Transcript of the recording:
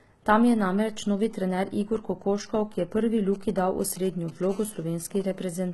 Tam je namreč novi trener Igor Kokoškov, ki je prvi Luki dal osrednjo vlogo v slovenski